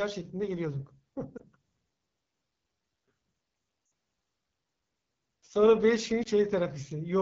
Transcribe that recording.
şeklinde geliyorduk. Sonra 5 gün şey terapisi.